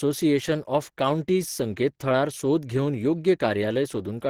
Association of Counties संकेतथळार सोद घेवन योग्य कार्यालय सोदून काडात.